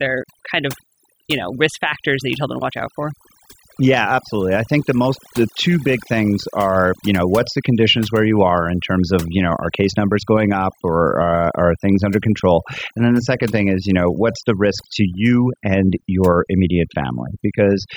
there kind of, you know, risk factors that you tell them to watch out for? Yeah, absolutely. I think the most the two big things are, you know, what's the conditions where you are in terms of, you know, are case numbers going up or uh, are things under control? And then the second thing is, you know, what's the risk to you and your immediate family? Because